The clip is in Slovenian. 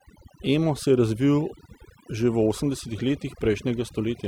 Emo se je razvil že v osemdesetih letih prejšnjega stoletja.